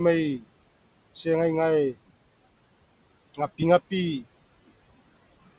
aunimai isa egai gae, gapigapi